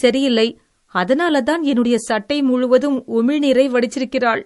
சரியில்லை. அதனாலதான் என்னுடைய சட்டை முழுவதும் உமிழ்நீரை வடிச்சிருக்கிறாள்.